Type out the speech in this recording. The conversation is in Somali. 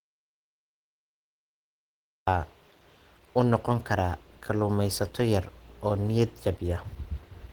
uu noqon karaa kalluumaysato yar, oo niyad-jabiya.